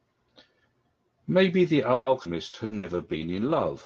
Maybe the alchemist has never been in love,